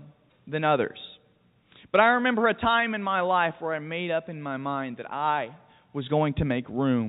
than others. But I remember a time in my life where I made up in my mind that I was going to make room